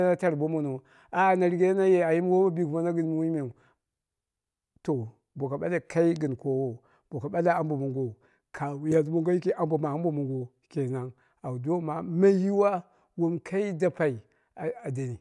na tar bo mono, ah na rigono naye ayim woi bikɨmono gɨn muimeiu to boko ɓale ambo mongou, kaghiyan mongo yiki ambo ma ambo mongo au domma mai yiwu wa wom kai dapai a deni